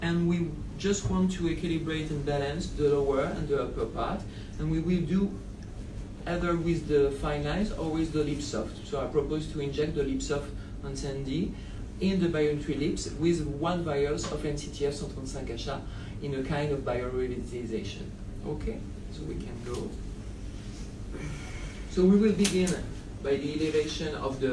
And we just want to equilibrate and balance the lower and the upper part. And we will do either with the fine lines or with the soft. So I propose to inject the soft on Sandy in the BioNTree lips with one virus of NCTF 135HA in a kind of biorevitalization. Okay, so we can go. So we will begin by the elevation of the,